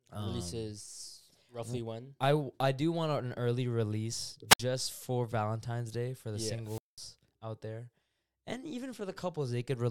Um, Releases Roughly when? I I do want an early release just for Valentine's Day for the yeah. singles out there, and even for the couples they could